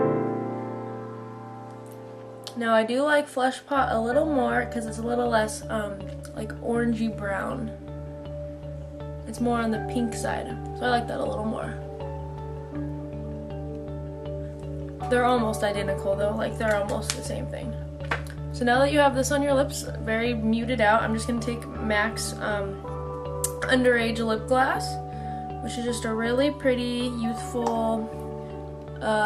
Now I do like Pot a little more because it's a little less um, like orangey brown. It's more on the pink side, so I like that a little more. They're almost identical though, like they're almost the same thing. So now that you have this on your lips, very muted out, I'm just going to take MAC's um, Underage Lip Glass, which is just a really pretty, youthful, uh,